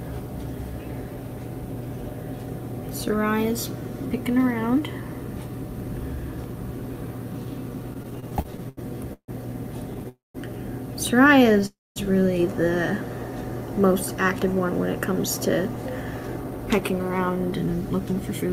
Sariah's picking around. Sariah is really the most active one when it comes to pecking around and looking for food